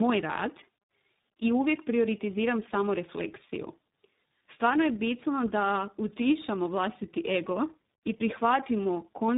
moj rad i uvijek prioritiziram samo refleksiju. Stvarno je bitno da utišamo vlastiti ego i prihvatimo